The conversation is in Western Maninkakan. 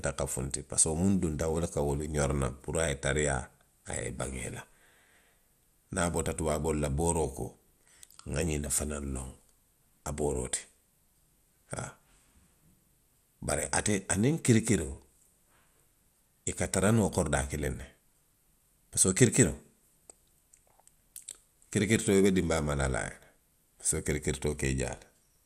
ka funti parisiko muŋ dunta. wo le ka wolu ňori naŋ puru a ye tariyaa, a ye baŋ i la. niŋ a bota tubaaboolu la booroo koo. nŋa ňinne fanaŋ loŋ, a booroo ti, haa. bari ate, aniŋ kirikiroo. i ka tara noo koridaa kiliŋ ne; parisiko kirikiroo. kirikiritoo i be dinbaa mala la, parisiko kirikitoo ka i jaa le.